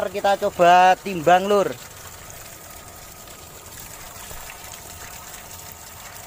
kita coba timbang lur